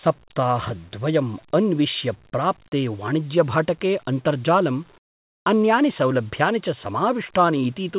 सप्ताहद्वयं अन्विश्य प्राप्ते वाणिज्यभाटके अन्तर्जालं, अन्यानि सौलभ्यानि च समाविष्टानि इति